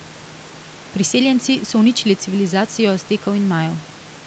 Priseljenci so uničili civilizacijo Aztekov in Majev.